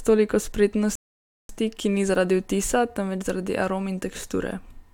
s toliko spretnosti, ki ni zaradi vtisa, temveč zaradi arom in teksture!